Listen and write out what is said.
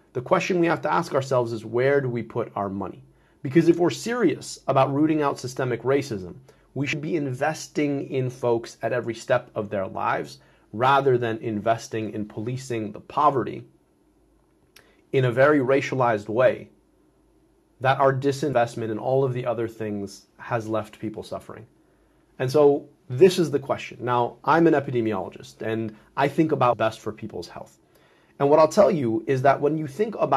the question we have to ask ourselves is where do we put our money? Because if we're serious about rooting out systemic racism, we should be investing in folks at every step of their lives rather than investing in policing the poverty in a very racialized way that our disinvestment and all of the other things has left people suffering. And so this is the question. Now, I'm an epidemiologist and I think about best for people's health. And what I'll tell you is that when you think about